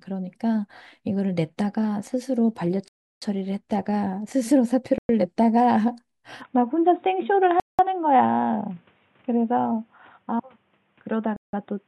그러니까 이거를 냈다가 스스로 반려 처리를 했다가 스스로 사표를 냈다가 막 혼자 생쇼를 하는 거야. 그래서 아, 그러다가 또